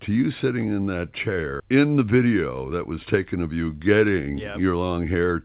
to you sitting in that chair in the video that was taken of you getting yep. your long hair